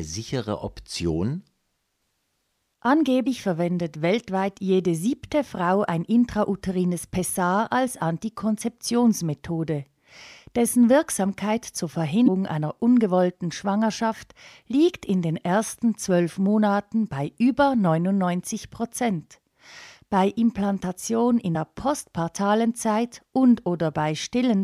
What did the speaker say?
sichere Option? Angeblich verwendet weltweit jede siebte Frau ein intrauterines Pessar als Antikonzeptionsmethode. Dessen Wirksamkeit zur Verhinderung einer ungewollten Schwangerschaft liegt in den ersten zwölf Monaten bei über 99 Prozent bei Implantation in der postpartalen Zeit und/oder bei stillenden